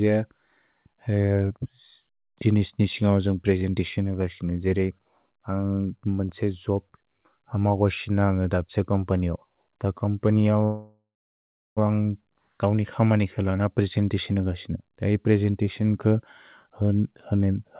द्ज् जिन्स्नि क्स्न्ग्उ द्जुन्ग् प्रेसेन्ततिओन् क क्सिन, ज्रे न्ग् मन्त्स् द्जोप्, न्ग् म्गुअ क्सिन न्ग् अदप्त्स् कोम्पन्य्। द कोम्पन्य् न्ग् ग्उनि क्सम्नि क्स्ल न प्रेसेन्ततिओन् क क्सिन। द प्रेसेन्ततिओन् क ह्न्द